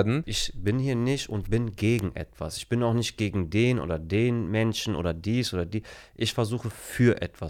werden. Ich bin hier nicht und bin gegen etwas. Ich bin auch nicht gegen den oder den Menschen oder dies oder die. Ich versuche für etwas